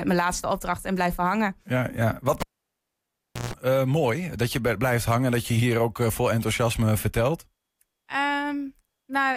met mijn laatste opdracht en blijven hangen. Ja, ja. Wat eh, mooi? Dat je blijft hangen, dat je hier ook eh, vol enthousiasme vertelt? Ehm, nou,